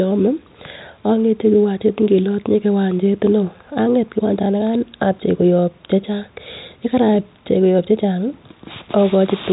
ome ongete en kiwanchet ingele itinye kiwanchet neo anget kiwanchanikan apchei koyob chechang yekarapchei koyob chechangi okochi